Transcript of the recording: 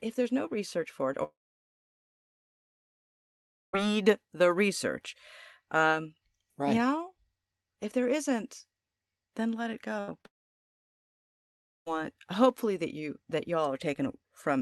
if there's no research for it or read the research. Um, right. You know, if there isn't, then let it go. want, hopefully, that you, that y'all are taken from